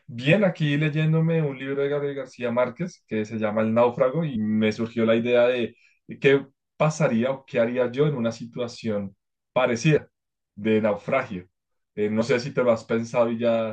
Bien, aquí leyéndome un libro de Gabriel García Márquez que se llama El náufrago y me surgió la idea de qué pasaría o qué haría yo en una situación parecida de naufragio. Eh, no sé si te lo has pensado y ya